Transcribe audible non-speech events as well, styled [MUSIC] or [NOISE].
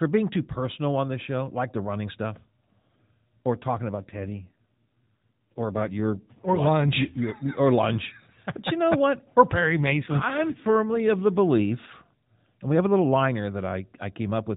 for being too personal on this show, like the running stuff, or talking about Teddy, or about your or lunch, lunch. or lunch. [LAUGHS] But you know what? or Perry Mason. I'm firmly of the belief, and we have a little liner that I, I came up with